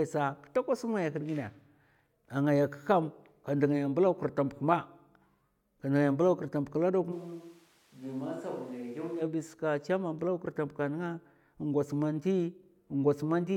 tsa, ktakwas mu ngaya hèɓ gina a ngaya kkam ka nd'ngaya blaw kir ta'mbk ma. ka nd'ngaya blaw kir ta'mbk kla da kun di man tsavul ngaya a dèw da bi ska cha man mblaw kir ta'mbk nènga ngwats mandi, ngwats mandi'aa